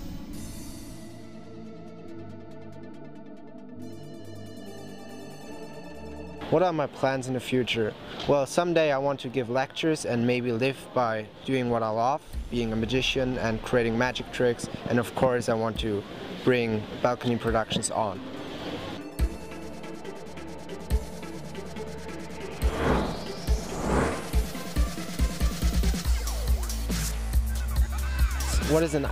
What are my plans in the future? Well, someday I want to give lectures and maybe live by doing what I love, being a magician and creating magic tricks. And of course, I want to bring balcony productions on. What is an